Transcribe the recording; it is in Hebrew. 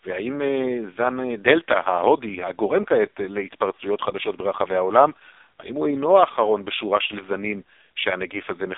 והאם אה, זן אה, דלתא ההודי הגורם כעת להתפרצויות חדשות ברחבי העולם האם הוא אינו האחרון בשורה של זנים שהנגיף הזה